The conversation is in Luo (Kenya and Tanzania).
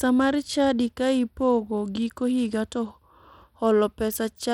mar chadi ka ipogo giko higa to holo pesa chak